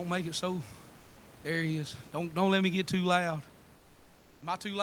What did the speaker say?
make it so. There he is. Don't, don't let me get too loud. Am I too